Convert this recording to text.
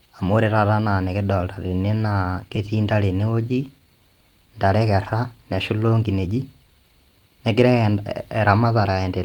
amu ore taata enaa enikidolta tene naa ketii intare enewueji intare ekerra neshula onkineji negira eramatare aendeleya